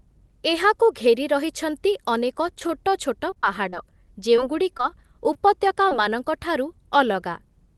ଏହାକୁ ଘେରି ରହିଛନ୍ତି ଅନେକ ଛୋଟଛୋଟ ପାହାଡ଼, ଯେଉଁଗୁଡ଼ିକ ଉପତ୍ୟକାମାନଙ୍କ ଠାରୁ ଅଲଗା ।